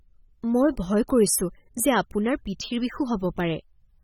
মই ভয় কৰিছো যে আপোনাৰ পিঠিৰ বিষো হ'ব পাৰে।